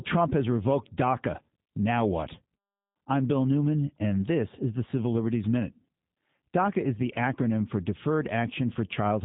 Trump has revoked DACA. Now what? I'm Bill Newman, and this is the Civil Liberties Minute. DACA is the acronym for Deferred Action for Childhood